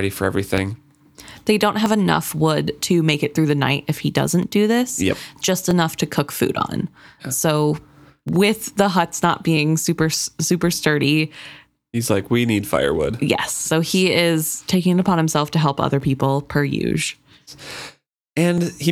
for everything. They don't have enough wood to make it through the night if he doesn't do this. Yep. Just enough to cook food on. Yeah. So with the huts not being super super sturdy. He's like, we need firewood. Yes. So he is taking it upon himself to help other people per usual. And he